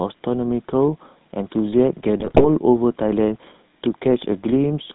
of astronomical enthusiasts gathered all over Thailand to catch A glimpse